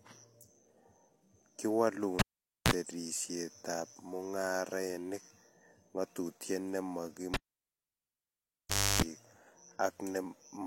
kiwolune serisietab mung'arenik ng'atutie ne makimong'doi korik ak ne